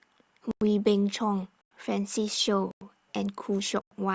Wee Beng Chong Francis Seow and Khoo Seok